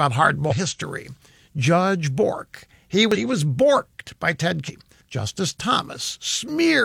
about hardball history. Judge Bork. He was he was borked by Ted Justice Thomas, smeared